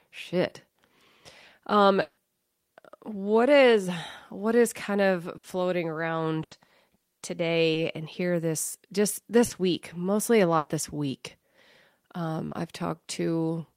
Shit. Um, what is what is kind of floating around today and here this just this week mostly a lot this week um, i've talked to